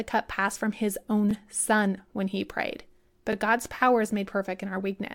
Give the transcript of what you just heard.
cup pass from his own son when he prayed. But God's power is made perfect in our weakness,